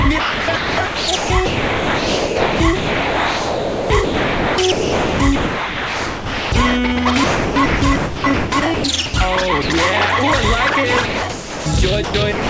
Get the train right Ooh. Mm-hmm. Oh yeah, I like it Joy Joy